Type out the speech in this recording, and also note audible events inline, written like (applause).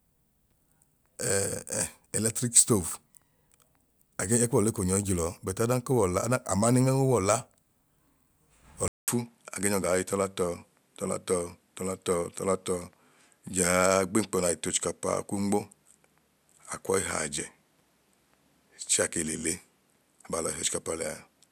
(hesitation) electrik stove age jẹkuwọ le ko nyọọ jilọọ but ọdan ko w'ọla amanin no w'ọla ọlẹfu age nyọ gaa i tọla tọọ tọla tọọ tọla tọọ tọla tọọ jaaaa gbenkpọ nai t'ochikapaa ku nmo akwọi haajẹ chẹẹ ake le le. Abaalọi h'ochikapa lẹa,